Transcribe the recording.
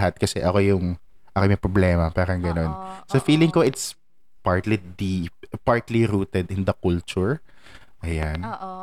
lahat kasi ako yung, ako may problema. Parang ganun. Uh-oh, so uh-oh. feeling ko it's partly deep, partly rooted in the culture. Ayan. Oo.